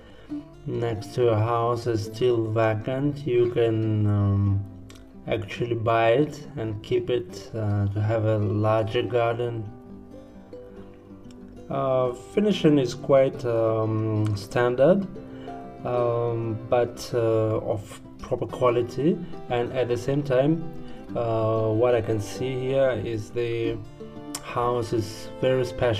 next to your house is still vacant, you can um, actually buy it and keep it uh, to have a larger garden. Uh, finishing is quite um, standard, um, but uh, of proper quality, and at the same time, uh, what I can see here is the house is very